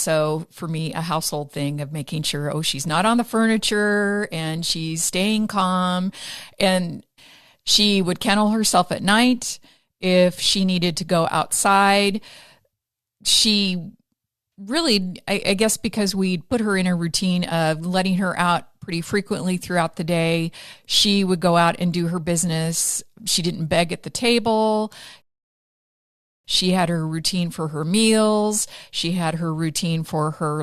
also for me a household thing of making sure, oh, she's not on the furniture and she's staying calm. And she would kennel herself at night if she needed to go outside. She really, I, I guess, because we put her in a routine of letting her out pretty frequently throughout the day. She would go out and do her business. She didn't beg at the table. She had her routine for her meals. She had her routine for her